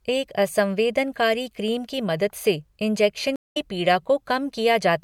एक असंवेदनकारी क्रीम की मदद से इंजेक्शन की पीड़ा को कम किया जाता